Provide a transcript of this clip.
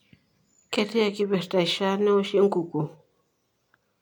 ketiaa kipirta ishiaa newoshi enkukuo?